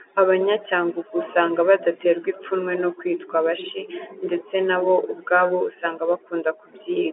Abanyacyangugu usanga badaterwa ipfunwe no kwitwa abashi, ndetse nabo ubwabo usanga bakunda kubyiyita.